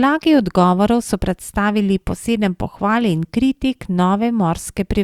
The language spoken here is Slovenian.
podlagi odgovorov so predstavili po sedem pohval in kritik nove Morske